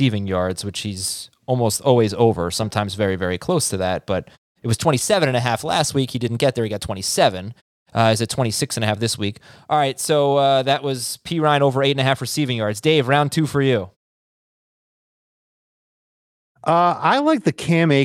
receiving yards, which he's almost always over, sometimes very, very close to that. But it was 27 and a half last week. He didn't get there. He got 27. Uh, is it 26 and a half this week. All right. So uh, that was Perine over eight and a half receiving yards. Dave, round two for you. Uh, I like the Cam